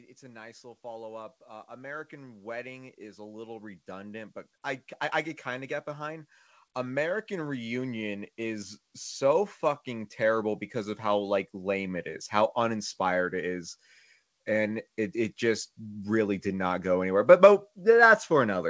it's a nice little follow up. Uh, American Wedding is a little redundant, but I I, I could kind of get behind. American Reunion is so fucking terrible because of how like lame it is, how uninspired it is, and it, it just really did not go anywhere. But but that's for another